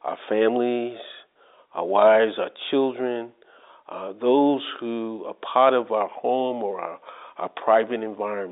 our families, our wives, our children, uh, those who are part of our home or our, our private environment.